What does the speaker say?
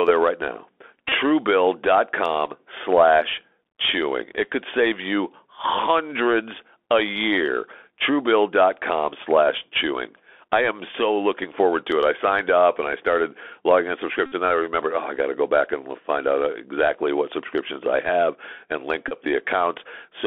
there right now. Truebill.com slash chewing. It could save you hundreds a year. Truebill.com slash chewing. I am so looking forward to it. I signed up and I started logging in subscription. Then I remembered, oh, I got to go back and find out uh, exactly what subscriptions I have and link up the accounts. So